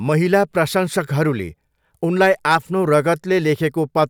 महिला प्रशंसकहरूले उनलाई आफ्नो रगतले लेखेको